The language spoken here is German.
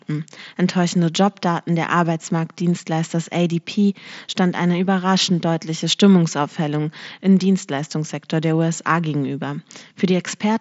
Schatten. Enttäuschende Jobdaten der Arbeitsmarktdienstleisters ADP stand eine überraschend deutliche Stimmungsaufhellung im Dienstleistungssektor der USA gegenüber. Für die Experten